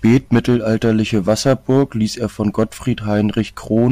spätmittelalterliche Wasserburg ließ er von Gottfried Heinrich Krohne